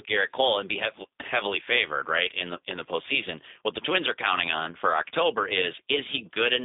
Gerrit Cole and be hev- heavily favored, right in the in the postseason. What the Twins are counting on for October is is he good